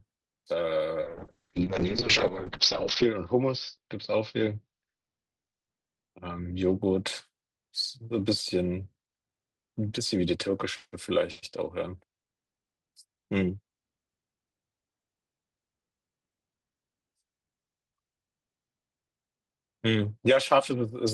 äh, libanesisch, aber gibt's da auch viel. Und Hummus gibt's auch viel. Ähm, Joghurt, so ein bisschen, ein bisschen wie die türkische vielleicht auch, ja. Hm. Hm. Ja, scharf ist, es- ist